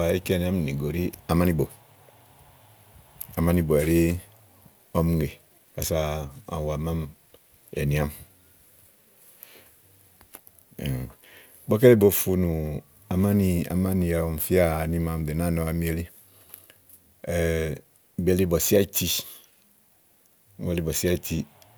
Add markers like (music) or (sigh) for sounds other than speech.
íkeanì àámi èle ɖi amáníbo. Amánìbo ɛɖí ɔmi ŋè kása àwa mámi ɛ̀ni àámi. Ígbɔké bo funù, bofunù amánì tè níma ɔmi dò nàáa nɔ ámi elí. (hesitation) Bèe li bɔ̀sì áyiti. Ígbɔ ɔwɛ li bɔ̀sì áyiti